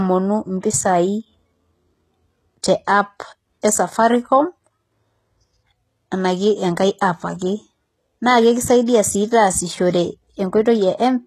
toomonu mpisaai te app e Safaricom arashu enkae app ake kisaidia sii taasishore enkoitoi e